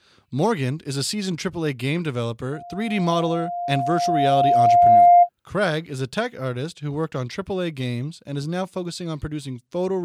Morgan is a seasoned AAA game developer, 3D modeler, and virtual reality entrepreneur. Craig is a tech artist who worked on AAA games and is now focusing on producing